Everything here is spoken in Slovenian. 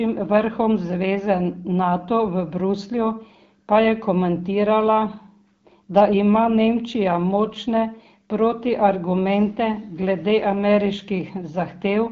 vrhom zveze Nato v Bruslju pa je komentirala, da ima Nemčija močne protiargumente glede ameriških zahtev